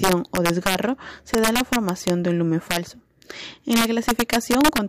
o desgarro se da la formación de un lumen falso. En la clasificación